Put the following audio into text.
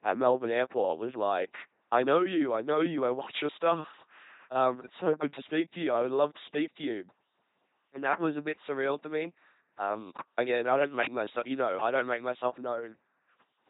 at Melbourne Airport was like, I know you, I know you, I watch your stuff. Um, it's so good to speak to you. I would love to speak to you. And that was a bit surreal to me. Um, again, I don't make myself, you know, I don't make myself known